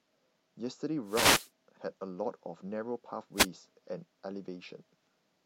yesterday's route had a lot of narrow pathways and elevation